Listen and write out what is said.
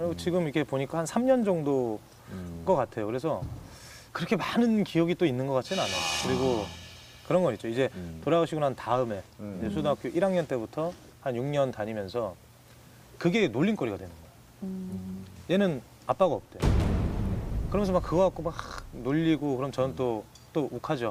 그리고 지금 이렇게 보니까 한 3년 정도 음. 것 같아요. 그래서 그렇게 많은 기억이 또 있는 것 같지는 않아요. 그리고 아. 그런 건 있죠. 이제 음. 돌아가시고 난 다음에 이제 초등학교 1학년 때부터 한 6년 다니면서 그게 놀림거리가 되는 거야. 음. 얘는 아빠가 없대. 그러면서 막 그거 갖고 막 놀리고 그럼 저는 또또 욱하죠.